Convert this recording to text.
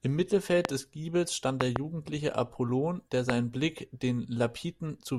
Im Mittelfeld des Giebels stand der jugendliche Apollon, der seinen Blick den Lapithen